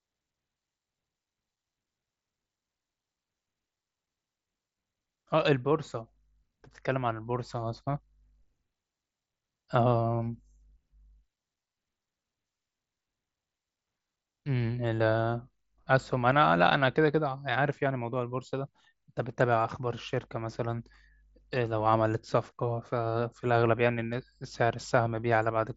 اه البورصه انت بتتكلم عن البورصه صح اه امم الاسهم انا لا انا كده كده عارف يعني موضوع البورصه ده انت بتتابع اخبار الشركه مثلا إيه لو عملت صفقة ففي الأغلب يعني إن سعر السهم بيعلى بعد